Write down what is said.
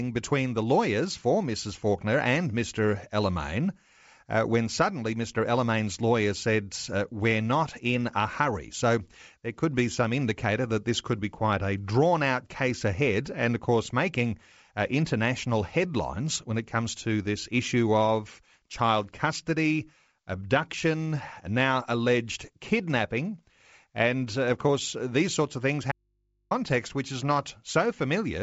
between the lawyers for Mrs. Faulkner and Mr. Elamine. Uh, when suddenly Mr. Elamine's lawyer said, uh, We're not in a hurry. So there could be some indicator that this could be quite a drawn out case ahead, and of course, making uh, international headlines when it comes to this issue of child custody, abduction, now alleged kidnapping. And uh, of course, these sorts of things context which is not so familiar